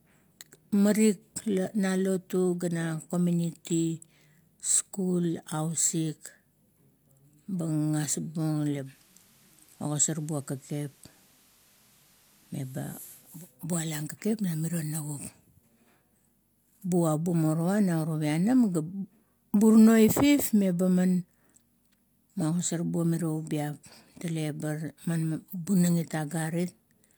marik na lotu gana komiuniti, skul, ausik. Ba gagas buong leba ogosar buong kekep meba bualang kekep memiro naup. Buabu morowa nauro pianam ga burano ifif mebaman magosor buong miro ubiap, tale baman bunang agarit.